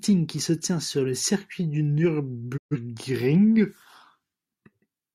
meeting qui se tient sur le Circuit du Nürburgring.